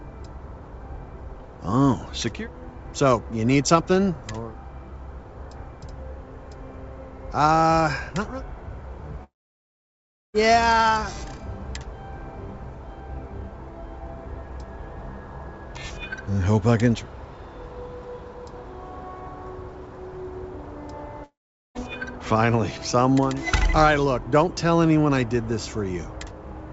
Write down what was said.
Oh, secure... So, you need something? Or... Uh, not really... Yeah... I hope I can... Finally, someone... All right, look, don't tell anyone I did this for you.